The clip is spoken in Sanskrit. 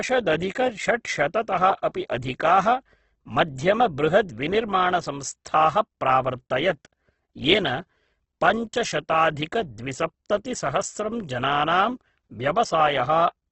पञ्चाशदधिकषड्शततः अपि अधिकाः मध्यमबृहद्विनिर्माणसंस्थाः प्रावर्तयत्, येन पञ्चशताधिकद्विसप्ततिसहस्रं जनानां व्यवसायः